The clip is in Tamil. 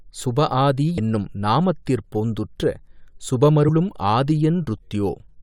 சுபஆதி என்னும் நாமத்திற் போந்துற்ற சுபமருளும் ஆதியென்றுத்யோ